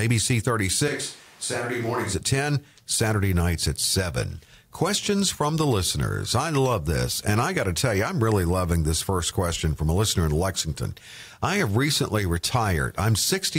ABC 36, Saturday mornings at 10, Saturday nights at 7. Questions from the listeners. I love this. And I got to tell you, I'm really loving this first question from a listener in Lexington. I have recently retired. I'm